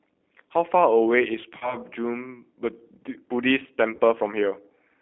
how far away is Puat June Buddhist Temple from here